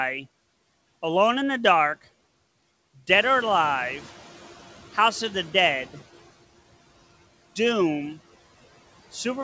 Alone in the Dark, Dead or Alive, House of the Dead, Doom, Super